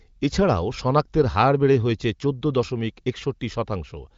এছাড়াও শনাক্তের হার বেড়ে হয়েছে চোদ্দ দশমিক একষট্টি শতাংশ